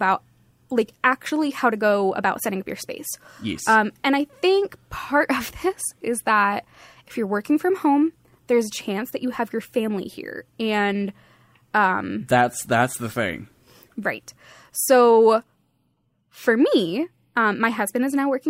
about like actually how to go about setting up your space yes um, and i think part of this is that if you're working from home there's a chance that you have your family here and um that's that's the thing right so for me um, my husband is now working